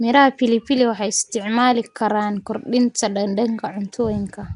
Miraha pilipili waxay isticmaali karaan kordhinta dhadhanka cuntooyinka.